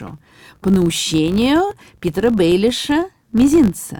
по наущению Питера Бейлиша Мизинца.